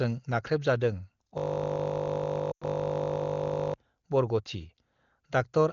नाख्रेब जादों बरगथि डाक्टर